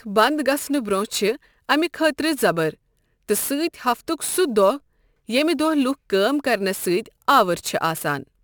بنٛد گژھنہٕ برۅنٛہہ چھ امہ خٲطرٕ زبر، تہٕ سٕتی ہفتک سہ دۅہ ییٚمہِ دۅہ لوٗکھ کٲم کرنس ستی آوٕرۍ چھ آسان۔